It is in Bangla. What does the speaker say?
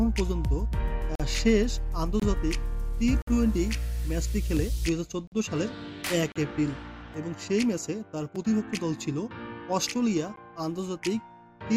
পর্যন্ত তার শেষ আন্তর্জাতিক টি টোয়েন্টি ম্যাচটি খেলে দু সালের এক এপ্রিল এবং সেই ম্যাচে তার প্রতিপক্ষ দল ছিল অস্ট্রেলিয়া আন্তর্জাতিক টি